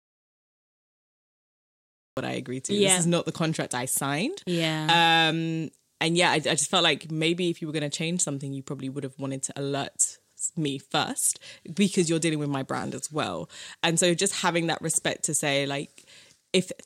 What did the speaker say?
what I agreed to. Yeah. This is not the contract I signed. Yeah. Um, and yeah, I, I just felt like maybe if you were going to change something, you probably would have wanted to alert me first because you're dealing with my brand as well. And so just having that respect to say, like, if